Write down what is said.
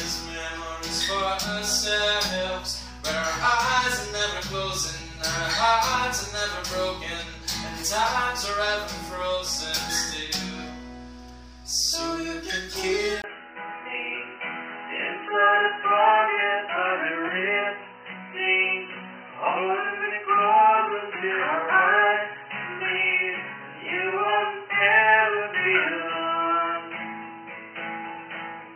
his memories for ourselves. But our eyes are never closing, our hearts are never broken, and times are ever frozen still. So you can keep me inside the pocket of your ripped jeans, all in the claws until our eyes.